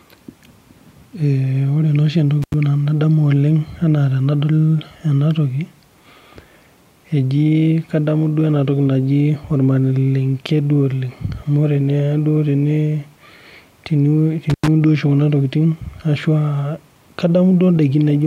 Ore naa oshi entoki nadamu nanu oleng tenadol enatoki naa kadamu entoki naaji ormalenge oleng amu teniun Kuna tokitin naa kadamu ndakin